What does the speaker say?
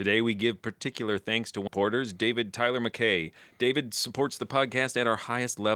Today, we give particular thanks to one supporters, David Tyler McKay. David supports the podcast at our highest level,